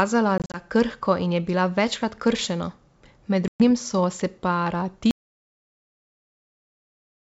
izkazala za krhko in je bila večkrat kršeno, med drugim so separatisti